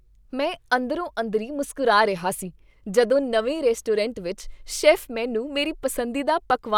ਮੈਂ ਅੰਦਰੋ ਅੰਦਰੀ ਮੁਸਕਰਾ ਰਿਹਾ ਸੀ ਜਦੋਂ ਨਵੇਂ ਰੈਸਟੋਰੈਂਟ ਵਿੱਚ ਸ਼ੈੱਫ ਮੈਨੂੰ ਮੇਰੀ ਪਸੰਦੀਦਾ ਪਕਵਾਨ